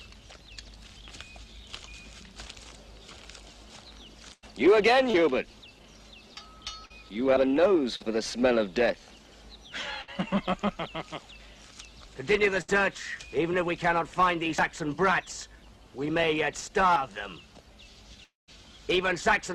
You again, Hubert. You have a nose for the smell of death. Continue the search. Even if we cannot find these Saxon brats, we may yet starve them. Even Saxons